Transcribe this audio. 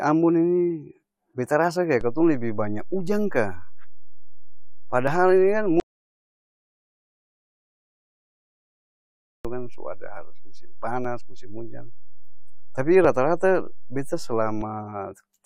ambon ini beta rasa kaya katong lebi banya' ujang kaa? Padahal ini kan musim tu kan su ada harus musim panas, musim ujang, tapi rata-rata beta s'lama